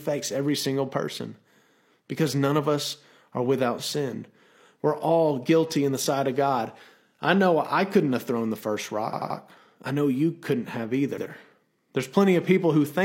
affects every single person because none of us are without sin. We're all guilty in the sight of God. I know I couldn't have thrown the first rock. I know you couldn't have either. There's plenty of people who